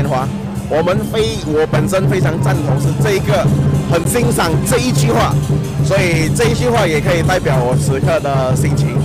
华，我们非我本身非常赞同，是这一个很欣赏这一句话，所以这一句话也可以代表我此刻的心情。